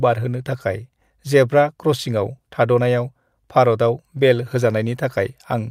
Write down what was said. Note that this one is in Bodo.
बारहोनो थाखाय जेब्रा क्रसिंआव थाद'नायाव भारतआव बेल होजानायनि थाखाय आं